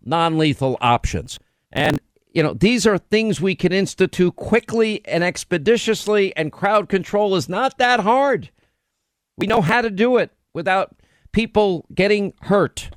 non lethal options. And you know, these are things we can institute quickly and expeditiously, and crowd control is not that hard. We know how to do it without people getting hurt.